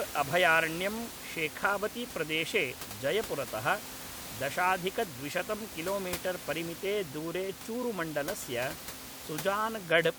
अभयारण्यं शेखावतीप्रदेशे जयपुरतः दशाधिकद्विशतं किलोमीटर् परिमिते दूरे चूरुमण्डलस्य सुजानगढ्प्रान्ते